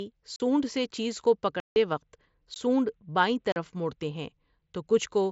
سونڈ سے چیز کو پکڑتے وقت سونڈ بائیں طرف موڑتے ہیں تو کچھ کو